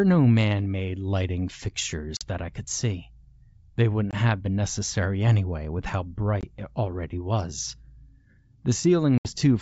no man made lighting fixtures that I could see. They wouldn't have been necessary anyway with how bright it already was. The ceiling too